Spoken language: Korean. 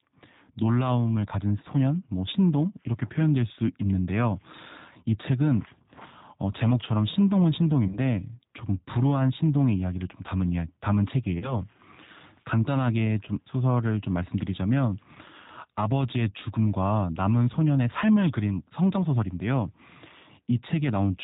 놀라움을 가진 소년, 뭐 신동 이렇게 표현될 수 있는데요. 이 책은 어, 제목처럼 신동은 신동인데 조금 불우한 신동의 이야기를 좀 담은 이야 담은 책이에요. 간단하게 좀 소설을 좀 말씀드리자면 아버지의 죽음과 남은 소년의 삶을 그린 성장 소설인데요. 이 책에 나온